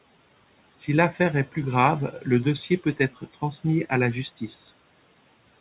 Si l'affaire est plus grave, le dossier peut être transmis à la justice.